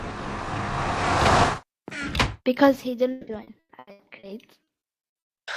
Because he didn't join. I create.